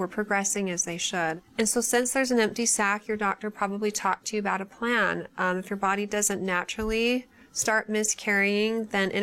were progressing as they should. And so since there's an empty sac, your doctor probably talked to you about a plan. Um, if your body doesn't naturally start miscarrying, then